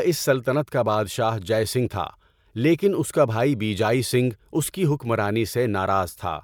اس سلطنت کا بادشاہ جَے سنگھ تھا لیکن اس کا بھائی بیجائی سنگھ اس کی حکمرانی سے ناراض تھا۔